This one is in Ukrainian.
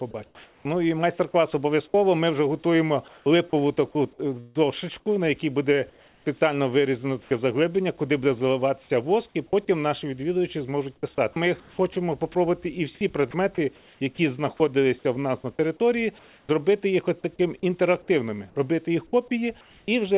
побачити. Ну і майстер-клас обов'язково. Ми вже готуємо липову таку е, дошечку, на якій буде спеціально вирізано таке заглиблення, куди буде заливатися воск, і Потім наші відвідувачі зможуть писати. Ми хочемо спробувати і всі предмети, які знаходилися в нас на території, зробити їх от таким інтерактивними, робити їх копії і вже